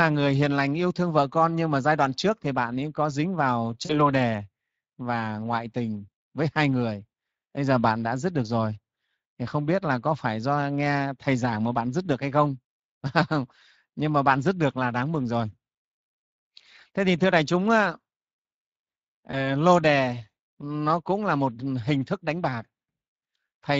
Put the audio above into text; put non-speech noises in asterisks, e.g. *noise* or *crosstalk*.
là người hiền lành yêu thương vợ con nhưng mà giai đoạn trước thì bạn ấy có dính vào chơi lô đề và ngoại tình với hai người bây giờ bạn đã dứt được rồi thì không biết là có phải do nghe thầy giảng mà bạn dứt được hay không *laughs* nhưng mà bạn dứt được là đáng mừng rồi thế thì thưa đại chúng À, lô đề nó cũng là một hình thức đánh bạc thầy